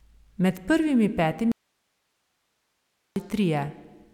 Med prvimi petimi trije.